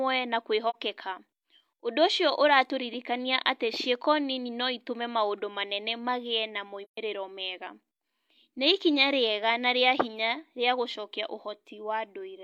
na kwĩhokeka. Ũndũ ũcio ũratũririkania atĩ ciĩko nini no itũme maũndũ manene magĩe na maimĩrĩro mega. Nĩ ikinya rĩega na rĩa hinya rĩa gũcokia ũhoti wa nduire.